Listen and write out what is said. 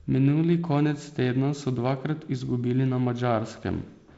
Minuli konec tedna so dvakrat izgubili na Madžarskem.